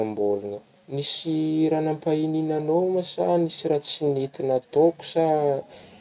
nivôlambôlagna ,nisy raha nampaignigna agnao mo sa, nisy raha tsy nety nataoko sa